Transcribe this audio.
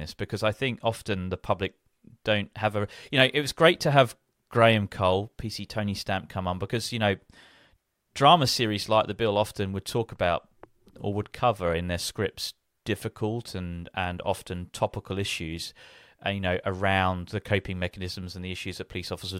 because I think often the public don't have a. You know, it was great to have Graham Cole, PC Tony Stamp come on because, you know, drama series like The Bill often would talk about or would cover in their scripts difficult and and often topical issues uh, you know around the coping mechanisms and the issues that police officers are